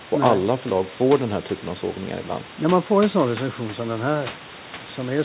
Och Nej. alla förlag får den här typen av sågningar ibland. När man får en sån recension som den här som är